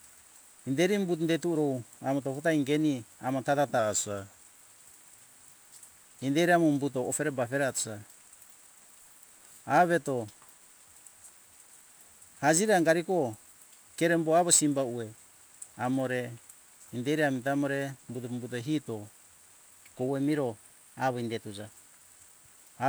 inderi umbe inde turu amota ota ingenie ama tara asa inderi amo umbuto ofere bafere atusa aveto azira angari ko kerembo awo simbawe amore inderi amita amore umbuto - umbuto hito kowe miro awe inde tuza awo